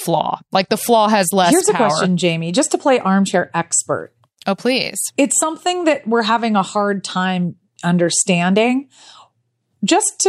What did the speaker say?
flaw like the flaw has less here's power. a question jamie just to play armchair expert Oh, please. It's something that we're having a hard time understanding. Just to